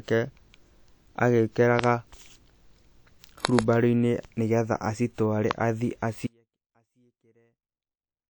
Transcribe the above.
make agĩkĩraga hurumbarũ-inĩ nĩ getha acitware athiĩ